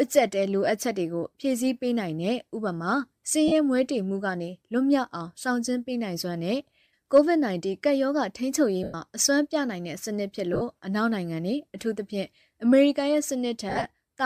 အကျက်တဲလိုအပ်ချက်တွေကိုဖြည့်ဆည်းပေးနိုင်တဲ့ဥပမာစည်ဲမွဲတေမှုကနေလွတ်မြောက်အောင်ဆောင်ကျဉ်ပေးနိုင်စွမ်းနဲ့ COVID-19 ကပ်ရောဂါထိန်းချုပ်ရေှာအစွမ်းပြနိုင်တဲ့စနစ်ဖြစ်လို့အနောက်နိုင်ငံတွေအထူးသဖြင့်အမေရိကန်ရဲ့စနစ်ထက်တ